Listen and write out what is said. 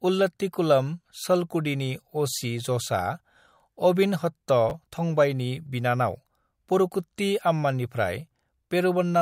उल्लाट्टीकुलम, चलकुडीनि अ'.सि. ज'सआ अविन्हट्ट थंबाईनि बिनानाव परुकुट्टी अम्मानिफ्राय पेरूवन्नामुझी